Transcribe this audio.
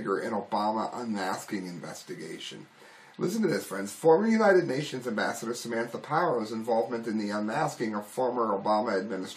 in Obama unmasking investigation. Listen to this, friends. Former United Nations Ambassador Samantha Power's involvement in the unmasking of former Obama administration